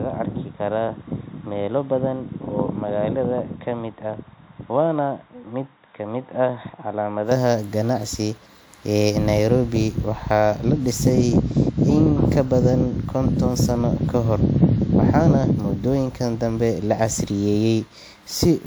laga arki karaa meelo badan oo magaalada ka mid ah, waana mid ka mid ah calaamadaha ganacsi ee Nairobi. Waxaa la dhisay in ka badan konton sano kahor, waxaana muddooyinkan dambe la casriyeeyay si